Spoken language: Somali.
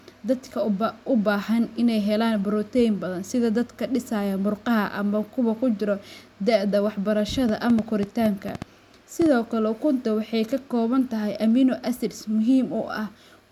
dadka u baahan inay helaan borotiin badan sida dadka dhisaya murqaha ama kuwa ku jira da'da waxbarashada ama koritaanka. Sidoo kale, ukunta waxay ka kooban tahay amino acids muhiim u ah,